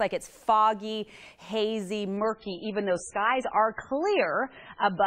like it's foggy, hazy, murky, even though skies are clear above